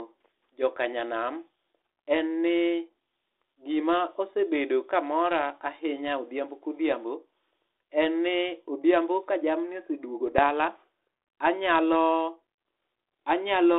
jokanyanam en ni gima osebedo kamora odhiambo kodhiambo en ni odhiambo ka jamni oseduongo dala, anyalo anyalo